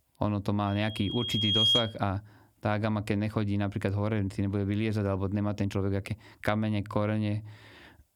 ono to má nejaký určitý dosah a tá agama, keď nechodí napríklad hore, si nebude vyliezať, alebo nemá ten človek aké kamene, korene